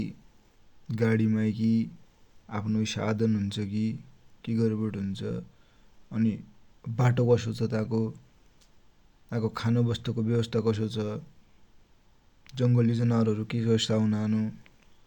गाडिमाई कि, आफ्नो साधन हुन्छ कि, कि गरिवटी हुन्छ अनि वाटो कसो छ ता को, ता को खानु बस्सुको व्यवस्था कसो छ, जंगली जनावर कि कसा औनान्,